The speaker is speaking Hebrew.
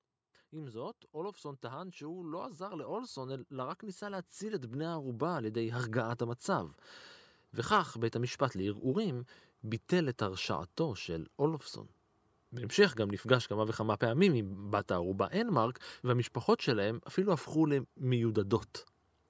עם זאת, אולופסון טען שהוא לא עזר לאולסון, אלא רק ניסה להציל את בני הערובה על ידי הרגעת המצב. וכך בית המשפט לערעורים ביטל את הרשעתו של אולופסון. בהמשך גם נפגש כמה וכמה פעמים עם בת הערובה אנמרק, והמשפחות שלהם אפילו הפכו למיודדות.